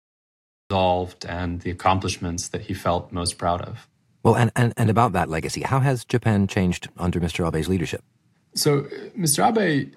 left unresolved, and the accomplishments that he felt most proud of. Well, and, and, and about that legacy, how has Japan changed under Mr. Abe's leadership? So, uh, Mr. Abe